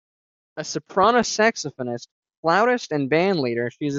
A soprano saxophonist, flautist and bandleader, she is